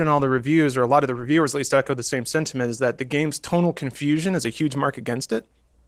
in all the reviews, or a lot of the reviewers at least echo the same sentiment, is that the game's tonal confusion is a huge mark against it.